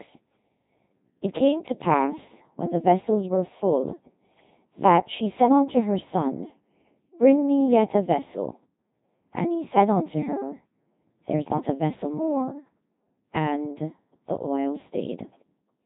It came to pass, when the vessels were full, that she said unto her son, Bring me yet a vessel. And he said unto her, There is not a vessel more. And the oil stayed.